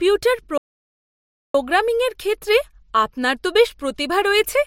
Computer প্রোগ্রামিংয়ের ক্ষেত্রে আপনার তো বেশ প্রতিভা রয়েছে।